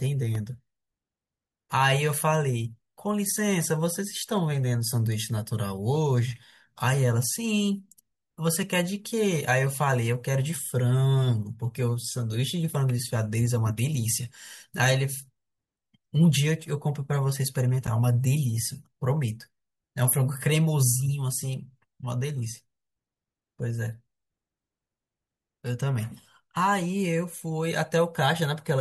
atendendo. Aí eu falei: "Com licença, vocês estão vendendo sanduíche natural hoje?" Aí ela: "Sim. Você quer de quê?" Aí eu falei: "Eu quero de frango, porque o sanduíche de frango desfiado deles é uma delícia." Aí ele um dia eu eu compro pra você experimentar. É Uma delícia, prometo. É um frango cremosinho, assim, uma delícia. Pois é, eu também. Aí eu fui até o caixa, né? Porque ela